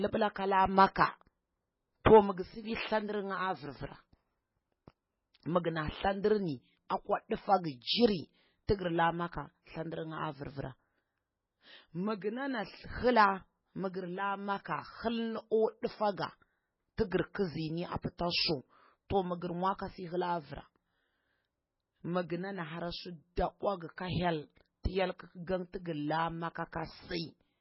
laɓela ka la makka thadar na vir vira, ma gana thadarni akwa ɗuta, gama ganana hela, helani a vir vira, ma ganana hara su daɓaga ka hyel, ti hyel ƙakanya ta gala makka ka si,